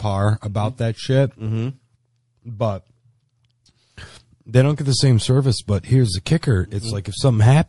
par about that shit. Mm-hmm. But they don't get the same service. But here's the kicker: it's mm-hmm. like if something happens,